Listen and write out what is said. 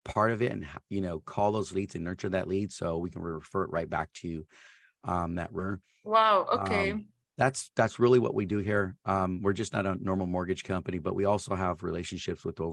part of it and you know call those leads and nurture that lead so we can refer it right back to um, that partner. Wow. Um, okay. Um, that's that's really what we do here. Um, we're just not a normal mortgage company, but we also have relationships with